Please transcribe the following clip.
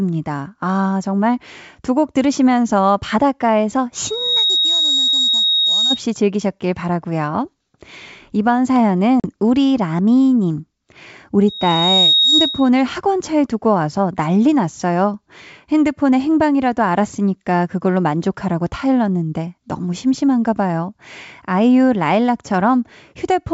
아, 정말 두 곡 들으시면서 바닷가에서 신나게 뛰어노는 상상 원 없이 즐기셨길 바라고요. 이번 사연은 우리 라미님 우리 딸 핸드폰을 학원차에 두고 와서 난리 났어요. 핸드폰의 행방이라도 알았으니까 그걸로 만족하라고 타일렀는데 너무 심심한가 봐요. 아이유 라일락처럼 휴대폰